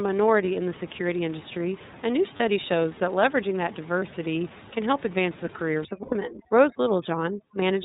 minority in the security industry, a new study shows that leveraging that diversity can help advance the careers of women. Rose Littlejohn, managing